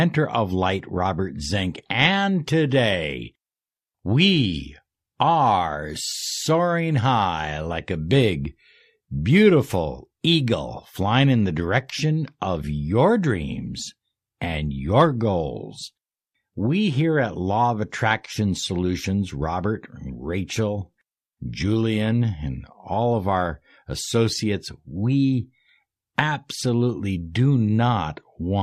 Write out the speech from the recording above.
mentor of light, Robert Zink, and today we are soaring high like a big, beautiful eagle flying in the direction of your dreams and your goals. We here at Law of Attraction Solutions, Robert Rachel, Julian, and all of our associates, we absolutely do not want